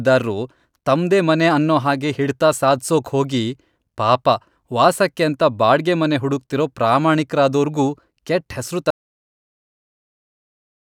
ಬಾಡ್ಗೆದಾರ್ರು ತಮ್ದೇ ಮನೆ ಅನ್ನೋ ಹಾಗೆ ಹಿಡ್ತ ಸಾಧ್ಸೋಕ್ ಹೋಗಿ ಪಾಪ ವಾಸಕ್ಕೇಂತ ಬಾಡ್ಗೆ ಮನೆ ಹುಡುಕ್ತಿರೋ ಪ್ರಾಮಾಣಿಕ್ರಾದೋರ್ಗೂ ಕೆಟ್ಟ್ ಹೆಸ್ರು